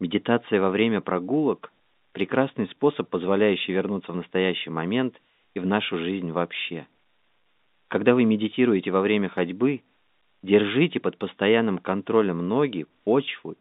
Медитация во время прогулок — прекрасный способ, позволяющий вернуться в настоящий момент и в нашу жизнь вообще. Когда вы медитируете во время ходьбы, держите под постоянным контролем ноги, почву